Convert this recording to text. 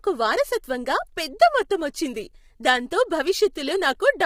వారసత్వంగా పెద్ద మొత్తం వచ్చింది, దాంతో భవిష్యత్తులో నాకు